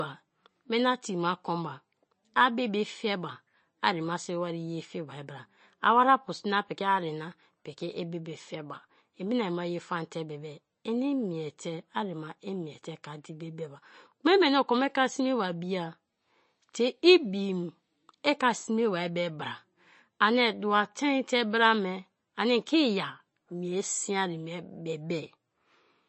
minate ma kon ma, a bibife ba arima so iwari ye fe bai bara, a wariapu na piki ari na piki ibi fe ba; mina-a na ye fante be be ini imiete, arima imiete ke a di be beba; kuma i meni oko me ke a sme ba bia te i bim ike sme bai be bra ani dua tein te bra me ani ke iya mie siari me bebe